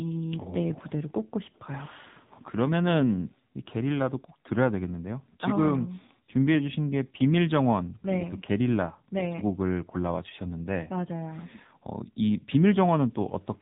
이때 어. 무대를 꼽고 싶어요. 그러면은 이 게릴라도 꼭 들어야 되겠는데요. 지금 어. 준비해 주신 게 비밀 정원 그리고 네. 또 게릴라 네. 두 곡을 골라와 주셨는데 맞아요. 어, 이 비밀 정원은 또 어떻게